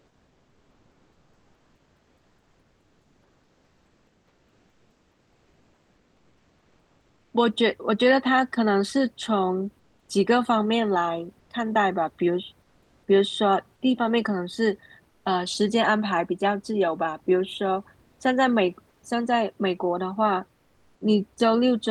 我觉我觉得他可能是从几个方面来看待吧，比如比如说第一方面可能是呃时间安排比较自由吧，比如说像在美像在美国的话，你周六周